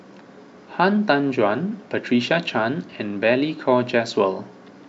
Han Tan Juan Patricia Chan and Balli Kaur Jaswal